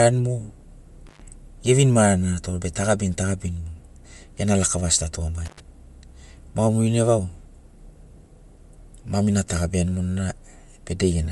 mogo gevini maranato be ta gabini ta gabini mogo, gena lakava asi ta tugamagiani. Moga murinai vau mamina ta gabiani monana be dei gena